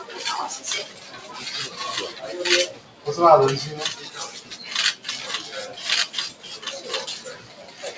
好，谢谢。不是骂人妻吗？